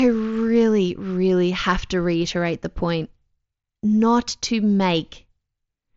really, really have to reiterate the point not to make